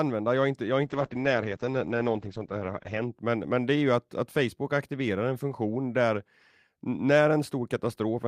använda. Jag har inte, jag har inte varit i närheten när, när någonting sånt här har hänt. Men, men det är ju att, att Facebook aktiverar en funktion där när en stor katastrof,